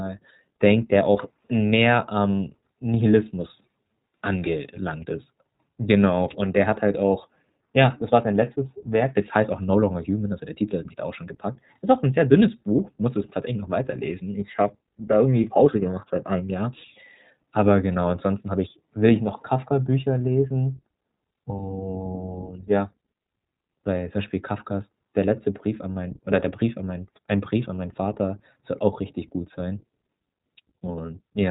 mal, denkt, der auch mehr am Nihilismus angelangt ist. Genau, und der hat halt auch, ja, das war sein letztes Werk, das heißt auch No Longer Human, also der Titel hat mich da auch schon gepackt. Ist auch ein sehr dünnes Buch, muss es tatsächlich noch weiterlesen. Ich habe da irgendwie Pause gemacht seit einem Jahr. Aber genau, ansonsten habe ich, will ich noch Kafka-Bücher lesen und ja. Weil zum Beispiel Kafkas Der letzte Brief an mein, oder der Brief an mein, ein Brief an meinen Vater soll auch richtig gut sein. Und ja,